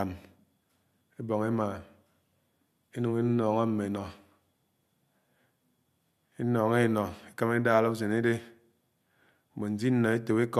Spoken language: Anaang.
ebong emá enúng èkónó mmé enọ, enọnọ ènọ èkáma edàlá usé idẽ, mboñ se inọọ ètóp èkóm